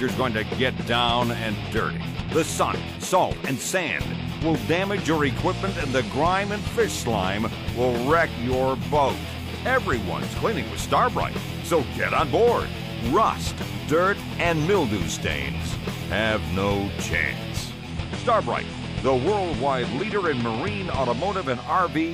going to get down and dirty. The sun, salt, and sand will damage your equipment, and the grime and fish slime will wreck your boat. Everyone's cleaning with Starbrite, so get on board. Rust, dirt, and mildew stains have no chance. Starbrite, the worldwide leader in marine, automotive, and RV